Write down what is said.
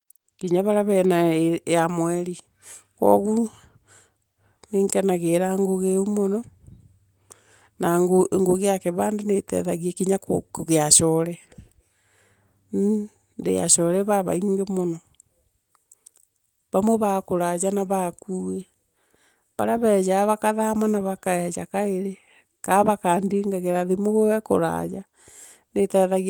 Kinya barea bena ya mweri, kwoguu, ninkenagira ngugi iiu mono na ngigi ya kibanda nitethagia kinya acore ndi achorebabaingi mono. Bawire ba kuraja na baakui bara bejaa bakathama na nakaija kairi kaa bakandigagira thimu beekuvaaja. Niitethagia